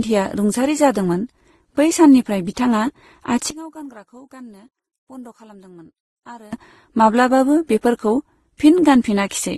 गान्धीया रुंसारि जादोंमोन बै सान्निफ्राय बिथाङा आथिङाव गानग्राखौ गान्नो बन्द खालामदोंमोन आरो माब्लाबाबो बेफोरखौ फिन गानफिनाखिसै।